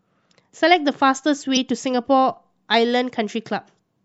select the fastest way to Singapore Island Country Club